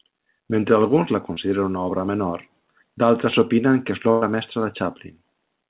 Mentre alguns la consideren una obra menor, d'altres opinen que és l'obra mestra de Chaplin.